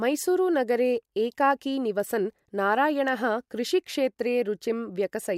मैसूरुनगरे एकाकी निवसन् नारायणः कृषिक्षेत्रे रुचिं व्यकसयत्।